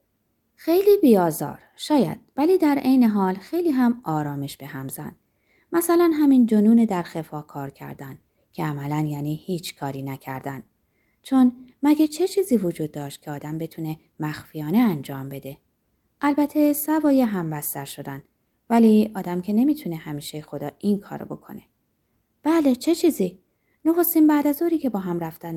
خیلی بیازار شاید ولی در عین حال خیلی هم آرامش به هم زن. مثلا همین جنون در خفا کار کردن که عملا یعنی هیچ کاری نکردن. چون مگه چه چیزی وجود داشت که آدم بتونه مخفیانه انجام بده؟ البته سوای هم بستر شدن ولی آدم که نمیتونه همیشه خدا این کارو بکنه. بله چه چیزی؟ نخستین بعد از اوری که با هم رفتن